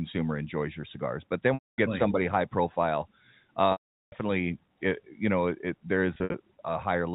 consumer enjoys your cigars, but then definitely. you get somebody high profile, um, definitely it, you know it, there is a a higher